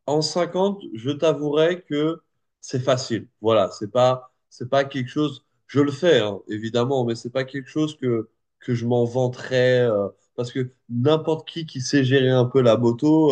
En 50, je t'avouerai que c'est facile. Voilà, c'est pas, c'est pas quelque chose. Je le fais, hein, évidemment, mais c'est pas quelque chose que, que je m'en vanterais. euh, parce que n'importe qui qui sait gérer un peu la moto,